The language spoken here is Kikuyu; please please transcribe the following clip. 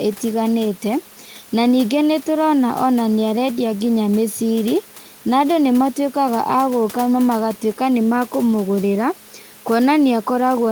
ĩtiganĩte, na ningĩ nĩtũrona ona nĩarendia nginya mĩciri, na andũ nĩmatuĩkaga a gũka namagatuĩka nĩmakũmũgũrĩra, kuona nĩ akoragwo